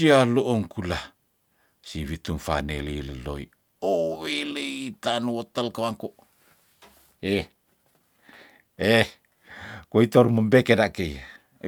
sialoong kula si witung vaneli leloi owelei tanuotel kawangko eh eh eh koitu rumembek kerakei